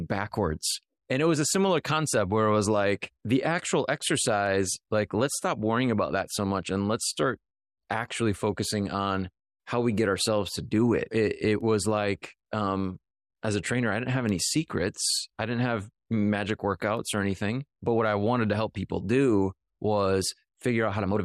Backwards. And it was a similar concept where it was like the actual exercise, like let's stop worrying about that so much and let's start actually focusing on how we get ourselves to do it. It, it was like um, as a trainer, I didn't have any secrets. I didn't have magic workouts or anything. But what I wanted to help people do was figure out how to motivate